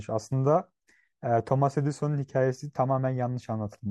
Aslında e, Thomas Edison'un hikayesi tamamen yanlış anlatılma.